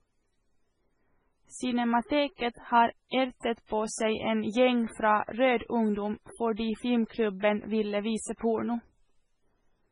Cinemateket har ertet på seg en gjeng fra "Rød ungdom" fordi filmklubben ville vise porno.